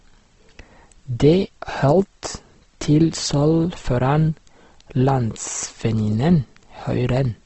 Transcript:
Det holdt til sølv foran landsvenninnen Hui Ren.